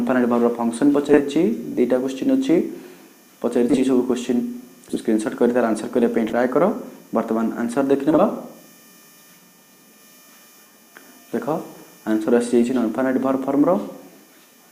Finite verb रो function पचारि छी. दुईटा क्वेश्चन अछि. पचारि छी सब क्वेश्चन स्क्रीनशॉट करि तार आंसर करे पे ट्राई करो. वर्तमान आंसर देखि नबा. देखो ଆନ୍ସର୍ ଆସିଯାଇଛି ନନଫାଇନାଇଟ୍ ଭର୍ ଫର୍ମର